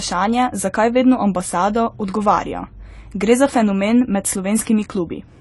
vprašanje, zakaj vedno Ambasada, odgovarja: "Gre za fenomen med slovenskimi klubi.